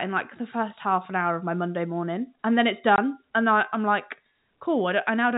in like the first half an hour of my Monday morning, and then it's done, and I, am like, cool, I, I, now